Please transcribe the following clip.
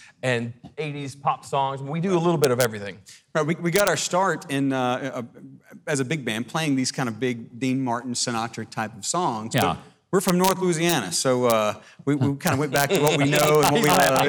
and 80s pop songs. We do a little bit of everything. Right, we, we got our start in uh, a, as a big band playing these kind of big Dean Martin Sinatra type of songs. Yeah. But, we're from North Louisiana, so uh, we, we kind of went back to what we know and what we